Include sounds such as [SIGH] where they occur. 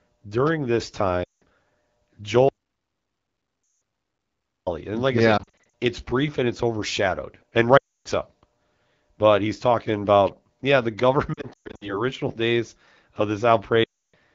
during this time, Joel Ellie. And like I yeah. said, it's brief and it's overshadowed, and rightfully so. But he's talking about, yeah, the [LAUGHS] government during the original days of this outbreak.